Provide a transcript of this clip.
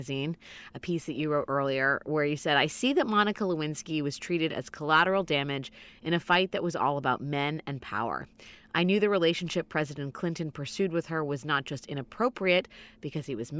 Magazine, a piece that you wrote earlier, where you said, I see that Monica Lewinsky was treated as collateral damage in a fight that was all about men and power. I knew the relationship President Clinton pursued with her was not just inappropriate because he was